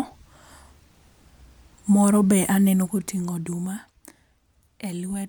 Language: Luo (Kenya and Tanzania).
moro be aneno koting'o oduma e lwete,